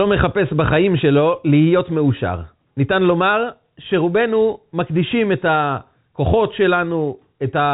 מחפש בחיים שלו להיות מאושר. ניתן לומר שרובנו מקדישים את הכוחות שלנו, את